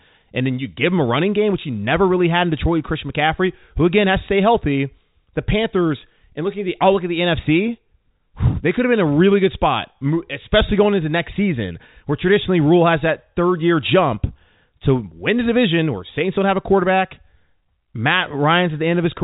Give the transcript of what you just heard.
And then you give him a running game, which he never really had in Detroit, Christian McCaffrey, who again has to stay healthy. The Panthers, and looking at the outlook of the NFC, they could have been a really good spot, especially going into next season, where traditionally Rhule has that third year jump to win the division, where Saints don't have a quarterback. Matt Ryan's at the end of his